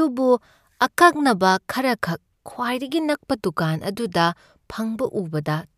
ꯑꯗꯨꯕꯨ ꯑꯀꯛꯅꯕ ꯈꯔꯈꯛ ꯈ꯭ꯋꯥꯏꯗꯒꯤ ꯅꯛꯄ ꯗꯨꯀꯥꯟ ꯑꯗꯨꯗ ꯐꯪꯕ ꯎꯕꯗ